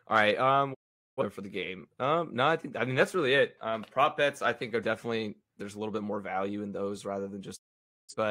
All right. Um, there for the game? Um, no, I think I mean that's really it. Um, prop bets, I think are definitely there's a little bit more value in those rather than just But